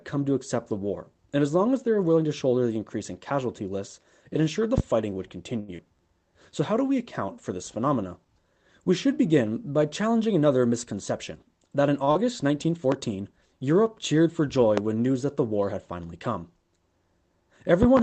come to accept the war, and as long as they were willing to shoulder the increasing casualty lists, it ensured the fighting would continue. So, how do we account for this phenomena? We should begin by challenging another misconception that in August 1914, Europe cheered for joy when news that the war had finally come. Everyone